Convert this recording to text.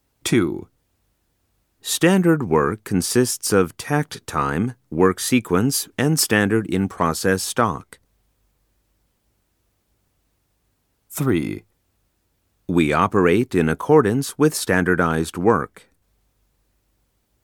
2. Standard work consists of takt time, work sequence, and standard in process stock. 3. We operate in accordance with standardized work.